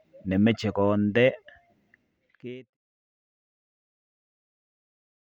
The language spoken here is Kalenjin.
nemeche konde ketit Urea